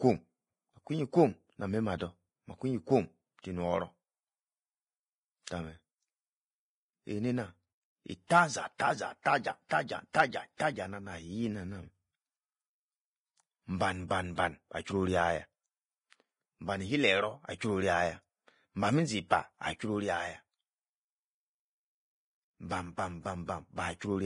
kwom makwuinyi kwo'm nah-neima-dor makwuinyi kwom ti-nua-oror tah-meh einei-nah, ittaza-taza-taza-tah-ja. tah-ja, tah-ja tah-ja ah-meh-mah-yi eineina meh, mba-ba-ban-bah jruor-roro ah-yah, mbani-hileror, ah-jruoror ah-yah, mbani-inzi-eipa ah-jruorori ah-yah mba-ban-ban-bah, ba-jruorori